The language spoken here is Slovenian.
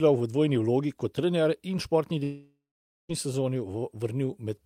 Triglav v dvojni vlogi, kot trener in športni sezoni vrnil med